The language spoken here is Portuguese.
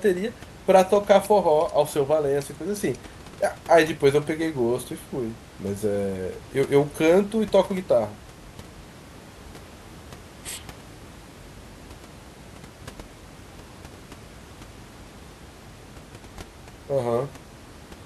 bateria pra tocar forró ao seu Valença e coisa assim. A- Aí depois eu peguei gosto e fui. Mas é, eu, eu canto e toco guitarra. Aham,